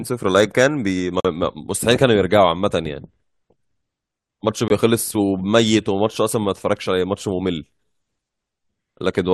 2-0 ولا ايا كان بي... ما... ما... مستحيل كانوا يرجعوا عامه يعني ماتش بيخلص وميت وماتش اصلا ما اتفرجش عليه ماتش ممل لكن